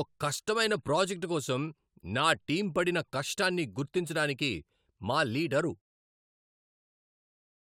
కష్టమైన ప్రాజెక్ట్ కోసం నా టీమ్ పడిన కష్టాన్ని గుర్తించడానికి మా లీడర్ ఒప్పుకోడు, అది నాకు